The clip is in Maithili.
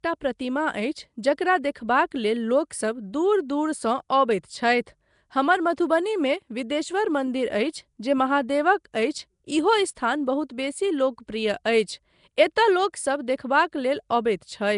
प्रतिमा अछि जकरा देखबाक लेल लोकसब दूर दूरसँ अबैत छथि, हमर मधुबनीमे विदेश्वर मन्दिर अछि जे महादेवक अछि, इहो स्थान बहुत बेसी लोकप्रिय अछि, एतय लोकसब देखबाक लेल अबैत छथि।